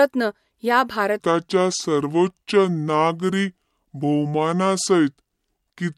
रत्न' ह्या भारताच्या सर्वोच्च नागरी भोवमानासयत